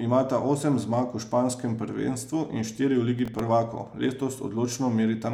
imata osem zmag v španskem prvenstvu in štiri v ligi prvakov, letos odločno merita